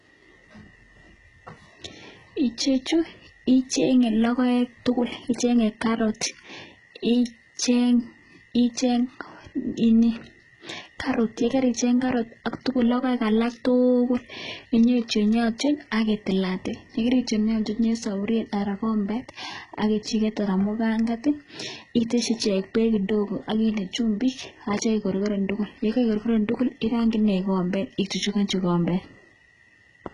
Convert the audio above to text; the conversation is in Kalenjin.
Ichechu ichenge logoek tugul ichenge carrots icheng logoek alak tugula kinyon ityonatyon akitilatil en saburiet anan kombet akechiket anan kombet iteshi ichek bek kidogo akinde chumbik akikorgoren tugul irangi ikombet akituch ngombet.